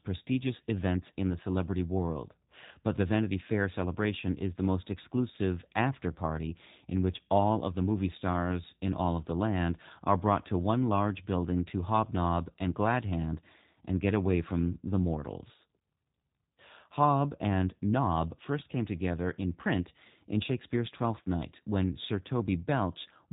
prestigious events in the celebrity world, but the Vanity Fair celebration is the most exclusive after party in which all of the movie stars in all of the land are brought to one large building to hobnob and gladhand and get away from the mortals. Hob and nob first came together in print in Shakespeare's Twelfth Night, when Sir Toby Belch